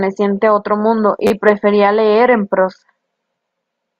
perteneciente a otro mundo y prefería leer en prosa.